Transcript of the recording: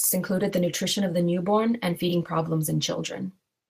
included the nutrition of the newborn and feeding problems in children.